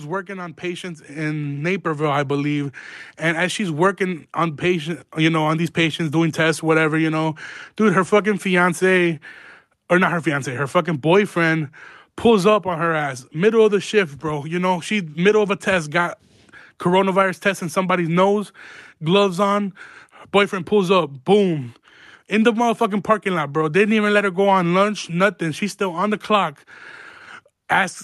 working on patients in Naperville I believe, and as she's working on patient you know on these patients doing tests whatever you know, dude her fucking fiance, or not her fiance her fucking boyfriend pulls up on her ass middle of the shift bro you know she middle of a test got coronavirus test in somebody's nose, gloves on. boyfriend pulls up, boom, in the motherfucking parking lot, bro. Didn't even let her go on lunch, nothing. She's still on the clock. Asks,